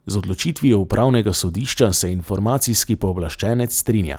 Z odločitvijo upravnega sodišča se informacijski pooblaščenec strinja.